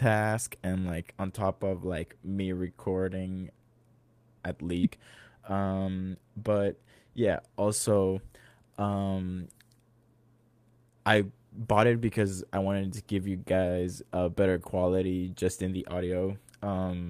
task and like on top of like me recording at least week. Um, but yeah, also um, I bought it because I wanted to give you guys a better quality just in the audio. Um,